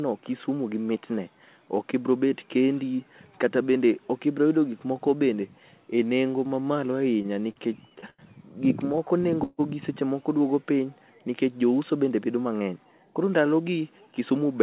Kisumu gi mitne. Okibro bet kendi, kata bende okibro yudo gik moko bende e nengo mamalo ahinya nikech gik moko nengo gi seche moko duogo piny nikech jouso bende bedo mang'eny. Koro ndalo gi, Kisumu